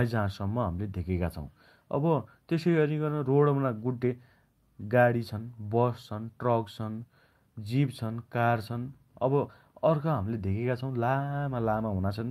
जहाजसम्म हम्ले धेगेका छौं । अब तेसइअरिकन रोम्णा गुड्डे गाडी छन् । बस छन् । ट्रक छन् । जीप छन् । कार छन् । अब अर्का हम्ले धेगेका छौं लामा लामा हुना छन्